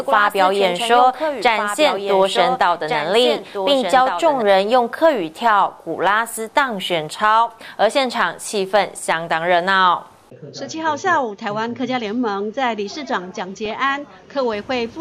古拉斯全程用客语发表演说，展现多声道的能力，并教众人用客语跳古拉斯当选操，而现场气氛相当热闹。十七号下午，台湾客家联盟在理事长蒋捷安、客委会副